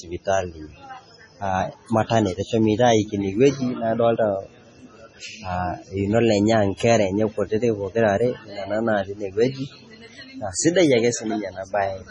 sipitali aa maternity aa eshomoito aiki ine wueji. Adolita nkera enye naa sidai ake sininye ena bae